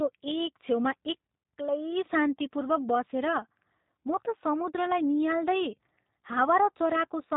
एक छेउमा एक्लै शान्तिपूर्वक बसेर म त समुद्रलाई नियाल्दै हावा र चराको